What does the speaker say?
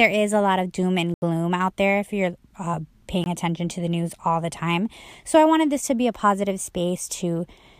there is a lot of doom and gloom out there if you're uh, paying attention to the news all the time. So I wanted this to be a positive space to